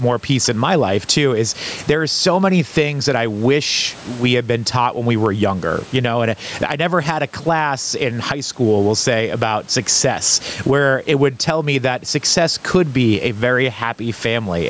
more peace in my life too is there are so many things that I wish we had been taught when we were younger, you know, and I never had a class in high school, we'll say, about success where it would tell me that success could be a very happy family